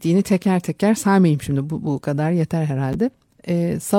diktiğini teker teker saymayayım şimdi bu, bu kadar yeter herhalde. E,